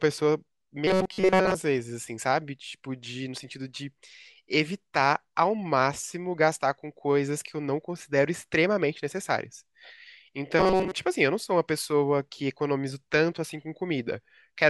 pessoa meio muquirana às vezes, assim, sabe? Tipo, de, no sentido de evitar ao máximo gastar com coisas que eu não considero extremamente necessárias. Então, tipo assim, eu não sou uma pessoa que economizo tanto assim com comida. Quero,